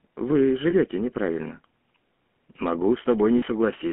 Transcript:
Вы живете неправильно». «Могу с тобой не согласиться.